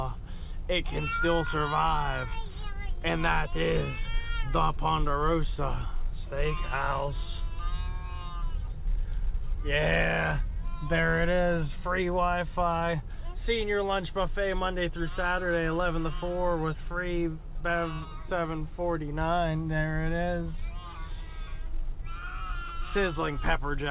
it can still survive, and that is the Ponderosa Steakhouse. Yeah. There it is, free Wi-Fi. Senior lunch buffet Monday through Saturday, 11 to 4 with free Bev 749. There it is. Sizzling pepper jack